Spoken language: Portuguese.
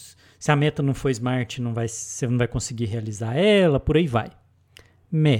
Se a meta não for smart, não vai, você não vai conseguir realizar ela, por aí vai. Meta.